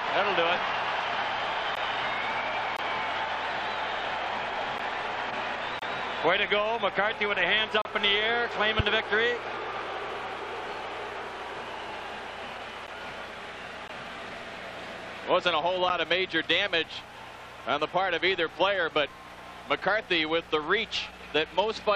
That'll do it. Way to go, McCarthy with the hands up in the air, claiming the victory. Wasn't a whole lot of major damage on the part of either player, but McCarthy with the reach that most